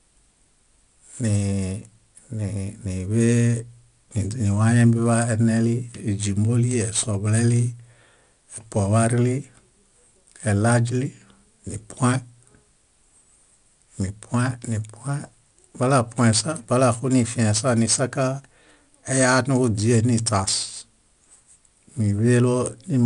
nii- nii- niḃe- niwayẽbiḃa eneli éźumboli, esoḃuleli, epoḃarli, elaźili nipuõe, nipuõe, nipuõe. Balapuõesa balaxunifiẽesa nixakaeya niġuźie niśaas, níḃelo